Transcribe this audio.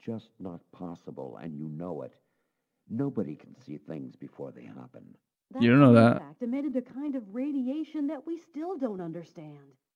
just not possible, and you know it. Nobody can see things before they happen. That you don't know that. Fact emitted a kind of radiation that we still don't understand.